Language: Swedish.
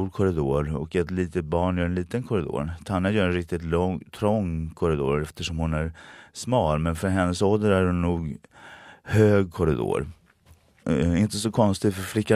korridor och ett litet barn gör en liten korridor. Tanna gör en riktigt lång, trång korridor eftersom hon är smal men för hennes ålder är hon nog hög korridor. Eh, inte så konstigt för flickan